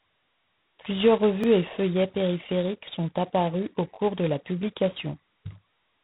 Plusieurs revues et feuillets périphériques sont apparus au cours de la publication.